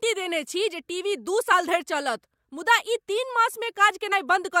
देने छी जे टीवी दू साल धरि चलत मुदा ई तीन मासमे काज कयनाय बन्द कऽ